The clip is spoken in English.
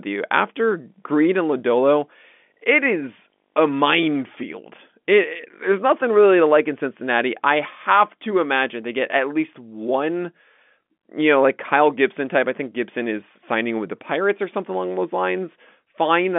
you, after Greene and Lodolo, it is a minefield. It, it, there's nothing really to like in Cincinnati. I have to imagine they get at least one, you know, like Kyle Gibson type. I think Gibson is signing with the Pirates or something along those lines. Fine, that